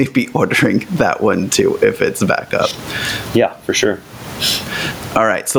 be ordering that one too if it's back up. Yeah, for sure. All right, so